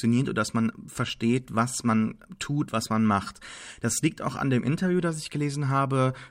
und dass man versteht, was man tut, was man macht. Das liegt auch an dem Interview, das ich gelesen habe